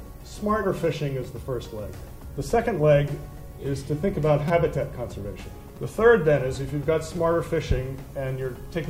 Smarter fishing is the first leg. The second leg is to think about habitat conservation. The third then is if you've got smarter fishing and you're taking